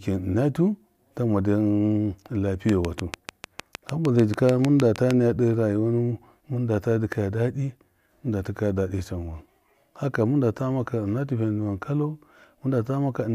ina lyu. Tamma daiii in lapiye watu hamba zai jika mɨn data naya ɗe rayuwa nuwɨn mɨndata dɨka de rayuwa nuwin mɨndata dɨkaya dadɨ mɨnda dɨkɔya dadɨ canwan haka mɨndata maka inativau niwan kalani mɨndata maka